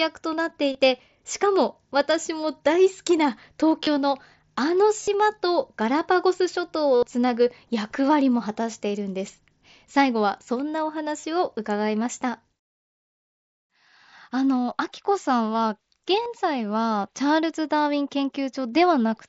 役となっていてしかも私も大好きな東京のあの島とガラパゴス諸島をつなぐ役割も果たしているんです最後はそんなお話を伺いましたあの、あきこさんは現在はチャールズ・ダーウィン研究所ではなく